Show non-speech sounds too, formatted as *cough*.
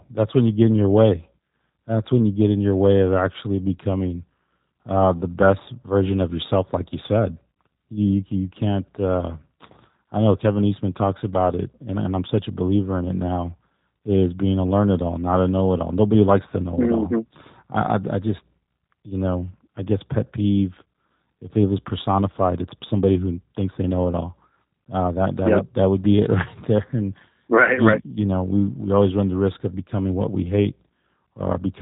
that's when you get in your way. That's when you get in your way of actually becoming uh, the best version of yourself, like you said. You you, you can't. Uh, I know Kevin Eastman talks about it, and, and I'm such a believer in it now. Is being a learn it all, not a know it all. Nobody likes to know it all. Mm-hmm. I, I I just you know I guess pet peeve if it was personified, it's somebody who thinks they know it all. Uh, that that yep. would that would be it *laughs* right there. And right, you, right. You know, we we always run the risk of becoming what we hate, or becoming